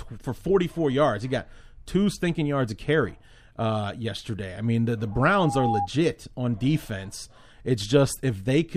for 44 yards. He got two stinking yards a carry uh, yesterday. I mean, the, the Browns are legit on defense. It's just if they